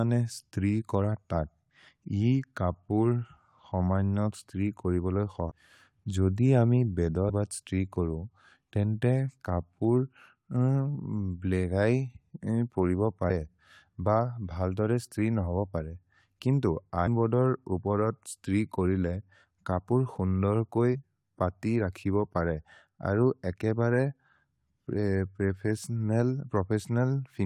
मने स्त्रि कोर तक्। इ कपुर् होमैनक् स्त्रि कोरि बोले क्सहै जोदि अमि बेदद् कोरोबत् स्त्रि कोरो, तेन्ते कपुर् ब्लेगै पोरिब परे ब भल्तरे स्त्रि नहोब परे। किन्तो बोदर् उपरद् स्त्रि कोरिले, कपुर् होन्दोर्कोइ पति रखिबो परे, अरु एके बरे प्रेफेस्सिओनल्